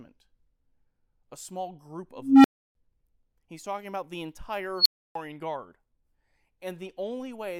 a small group He's talking about the entire Praetorian Guard. And the only way